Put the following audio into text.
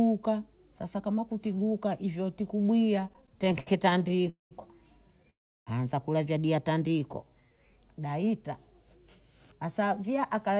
na sasa kama kutiguka hivyo tikubwia tenketandiko aanza kuladaiya tandiko naita asa via akalavya